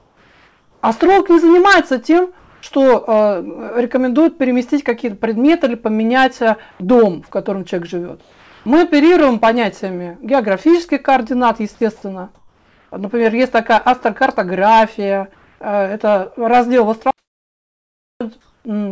Астролог не занимается тем, что э, рекомендуют переместить какие-то предметы или поменять дом, в котором человек живет. Мы оперируем понятиями географических координат, естественно, Например, есть такая астрокартография, э, это раздел в астрологии, изучает